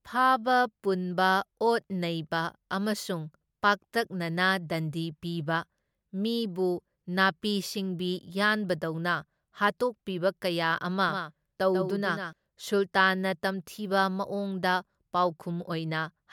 ꯐꯥꯕ ꯄꯨꯟꯕ, ꯑꯣꯠ ꯅꯩꯕ ꯑꯃꯁꯨꯡ ꯄꯥꯛꯇꯛꯅꯅ ꯗꯟꯗꯤ ꯄꯤꯕ, ꯃꯤꯕꯨ ꯅꯥꯄꯤ ꯁꯤꯡꯕꯤ ꯌꯥꯟꯕ ꯗꯧꯅ ꯍꯥꯠꯇꯣꯛꯄꯤꯕ ꯀꯌꯥ ꯑꯃ ꯇꯧꯗꯨꯅ ꯁꯨꯜꯇꯥꯟꯅ ꯇꯝꯊꯤꯕ ꯃꯑꯣꯡꯗ ꯄꯥꯎꯈꯨꯝ ꯑꯣꯏꯅ